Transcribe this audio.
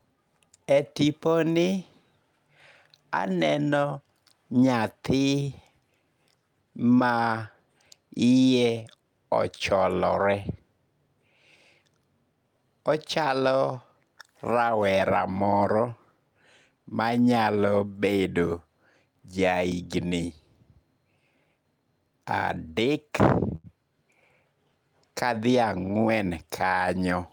E tiponi aneno nyathi ma iye ocholore, ochalo rawera moro manyalo bedo ja higni adek kathi ang'wen kanyo